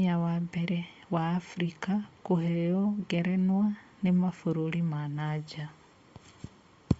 wa mbere wa Abirika kũheyo ngerenwa nĩ mabũrũri ma na nja.